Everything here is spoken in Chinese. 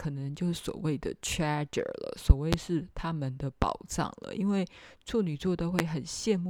可能就是所谓的 treasure 了，所谓是他们的宝藏了。因为处女座都会很羡慕